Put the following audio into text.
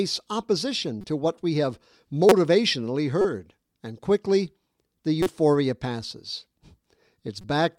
opposition to what we have motivationally heard. And quickly, the euphoria passes. It's back